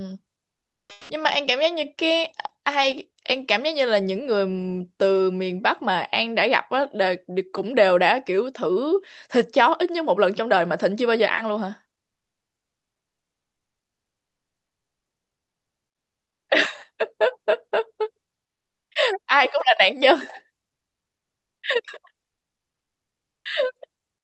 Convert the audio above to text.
nhưng mà An cảm giác như cái ai An cảm giác như là những người m- từ miền Bắc mà An đã gặp á đều, đều- cũng đều đã kiểu thử thịt chó ít nhất một lần trong đời mà Thịnh chưa bao giờ ăn luôn hả ai cũng là nạn nhân